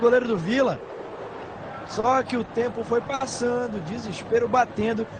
goleiro do Vila. Só que o tempo foi passando, desespero batendo